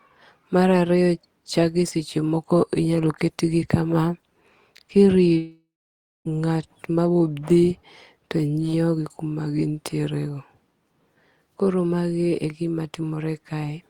.Mar ariyo chage seche moko inyalo ketgi kama kirito ng'at moro obi tonyiewo gi kuma gintiere no. Koro magi e gima timore kae